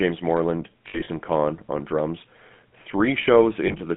James Moreland, Jason Kahn on drums three shows into the